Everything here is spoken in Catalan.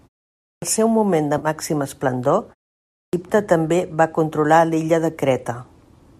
seu moment de màxima esplendor, Egipte també va controlar l'illa de Creta.